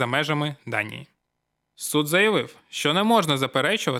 за межами Данії. Суд заявив, що не можна заперечувати,